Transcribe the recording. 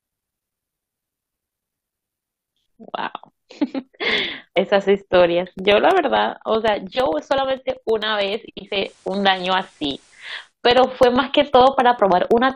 Wow. Esas historias. Yo la verdad, o sea, yo solamente una vez hice un daño así, pero fue más que todo para probar una